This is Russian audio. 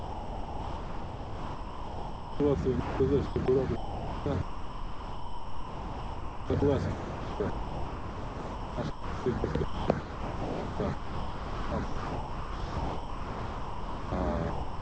ситуация не сказать, что радует до конца. Согласен, что нашей последней встречи, которая была 15 числа, а,